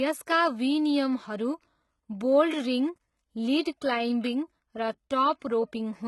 यसका विनियमहरू bouldering, lead climbing र टप रोपिङ